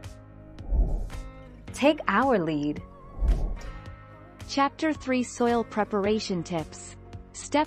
Take our lead. Chapter 3 Soil Preparation Tips. Step